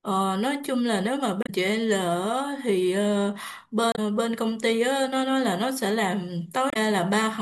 Ờ, nói chung là nếu mà bếp chữ L á, thì ờ, bên bên công ty á, nó nói là nó sẽ làm tối đa là ba